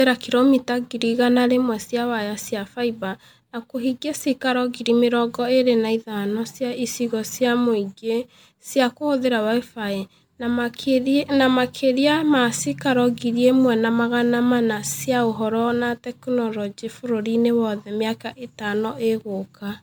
kilomita ngiri igana rĩmwe cia waya cia fibre na kũhingia ciikaro ngiri mĩrongo ĩĩrĩ na ithano cia icigo cia mũingĩ cia kũhũthĩra WIFI na makĩria ma ciikaro ngiri ĩmwe na magana mana cia Ũhoro na Teknoroji bũrũri-inĩ wothe mĩaka ĩtano ĩgũka.